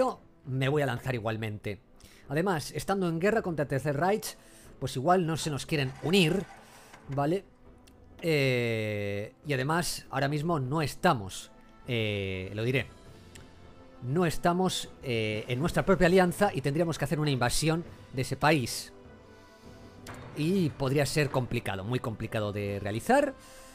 me voy a lanzar igualmente. Además, estando en guerra contra Tercer Reich, pues igual no se nos quieren unir, ¿vale? Eh, y además, ahora mismo no estamos, eh, lo diré, no estamos eh, en nuestra propia alianza y tendríamos que hacer una invasión de ese país y podría ser complicado, muy complicado de realizar.